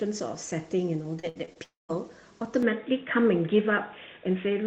sort of setting and all that that people automatically come and give up and say look